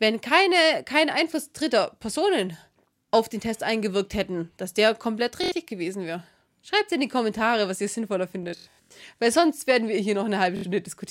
wenn keine, kein Einfluss dritter Personen auf den Test eingewirkt hätten, dass der komplett richtig gewesen wäre. Schreibt in die Kommentare, was ihr sinnvoller findet. Weil sonst werden wir hier noch eine halbe Stunde diskutieren.